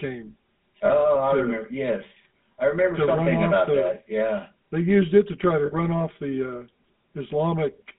came. Oh, I to, remember. Yes, I remember something about the, that. Yeah, they used it to try to run off the uh, Islamic